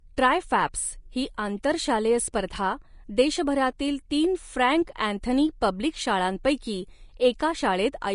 try FAPS ही आंतरशालेय स्पर्धा, देशभरातील तीन फ्रँक अँथनी पब्लिक शाळांपैकी एका शाळेत